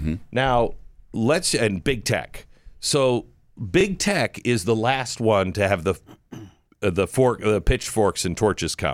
Mm-hmm. Now, let's, and big tech. So, big tech is the last one to have the uh, the fork, the uh, pitchforks and torches